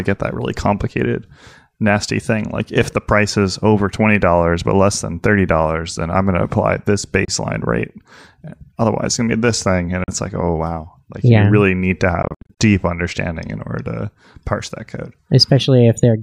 get that really complicated, nasty thing. Like, if the price is over twenty dollars but less than thirty dollars, then I'm going to apply this baseline rate. Otherwise, it's going to be this thing, and it's like, oh wow, like yeah. you really need to have deep understanding in order to parse that code. Especially if they're